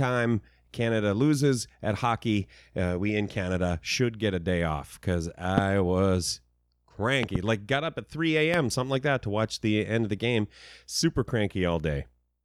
anytime Canada loses at hockey, uh, we in Canada should get a day off because I was cranky. Like, got up at 3 a.m., something like that, to watch the end of the game. Super cranky all day.